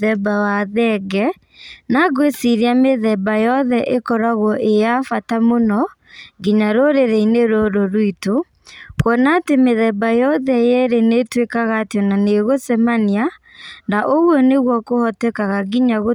wa thenge, na ngwĩciria mĩthemba yothe ĩkoragwo ĩ ya bata mũno, nginya rũrĩrĩinĩ rũrũ rwitũ, kuona atĩ mĩthemba yothe ĩrĩ nĩtuĩkaga atĩ ona nĩgũcemania, na ũguo nĩguo kũhotekaga nginya